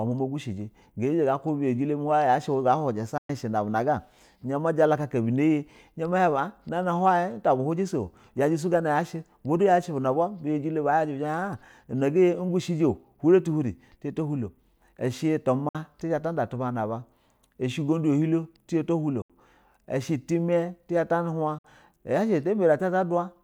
ma na gushɛjɛ ya shɛ ga kubu haw biyajalo mɛ ga ku bi hiyɛ shɛ, ishɛ na bu na ga izha ma jalaka buna yɛ izha ma hnn bu nana how uta bu hujɛ shz yajɛ su gana yashɛ, buna ba liyaje lo how gana yash ma han a wol ugu shɛjo hurɛ tu hurɛ, ta hulo ishɛ tuma ta da a tuba na ba, shɛ. Ugundu ya hinlo tizha ta hulo, ushɛ tima tizha ta houni yashɛ atabarɛ ati zha ta do